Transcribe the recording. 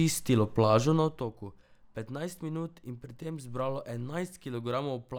čistilo plažo na otoku petnajst minut in pri tem zbralo enajst kilogramov